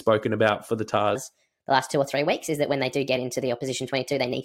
spoken about for the Tahs the last two or three weeks is that when they do get into the opposition 22, they need